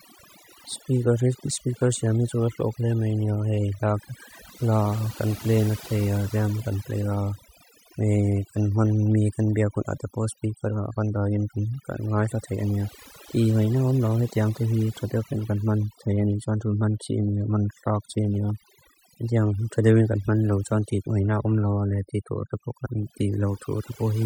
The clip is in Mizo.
xpiikareipi xpiikareixia mi tsu atso kleemen i.a. A. laks. La kan pleena taen i.a. Zeyan kan pleekaa. A. gyan món mi kan bea kund ata po bee kar, A. gandha yin ka ngaayla taen i.a. T. ngay na'a wn lo ati an tae hii tar deok yin gyan man taen i.a. Jont ru man chi i.a. Man flak chi i.a. Ati ang car deuhin gan man lo. Jont dìt ngay na'a wn lo alai ati tur artha po kan. ndi lau thua thupua hii